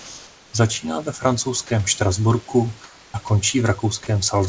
Začíná ve francouzském Štrasburku a končí v rakouském